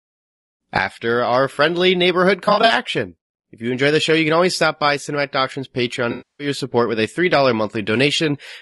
after our friendly neighborhood call to action. If you enjoy the show, you can always stop by Cinematic Doctrine's Patreon your support with a $3 monthly donation.